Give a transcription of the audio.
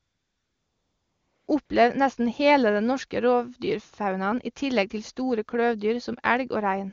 Opplev nesten hele den norske rovdyrfaunaen i tillegg til store kløvdyr som elg og rein.